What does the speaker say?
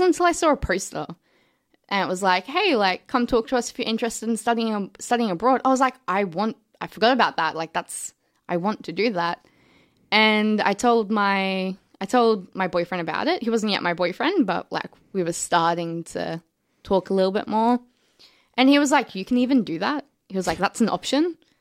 until I saw a poster and it was like, hey, like come talk to us if you're interested in studying studying abroad. I was like, I want. I forgot about that. Like that's I want to do that. And I told my I told my boyfriend about it. He wasn't yet my boyfriend, but like we were starting to talk a little bit more. And he was like, "You can even do that." He was like, "That's an option."